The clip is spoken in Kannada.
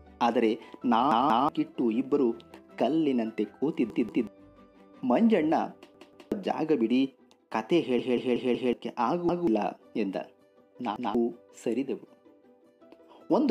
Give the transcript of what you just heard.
ಆದರೆ ನಾನು ಕಿಟ್ಟು ಇಬ್ಬರು ಕಲ್ಲಿನಂತೆ ಕೂತಿದ್ದೆವು ಮಂಜಣ್ಣ ಸ್ವಲ್ಪ ಜಾಗ ಬಿಡಿ ಕತೆ ಹೇಳಿ ತೋರಿಸುವುದಕ್ಕೆ ಆಗುವುದಿಲ್ಲ ಎಂದ ನಾವು ಸರಿದೆವು ಒಂದು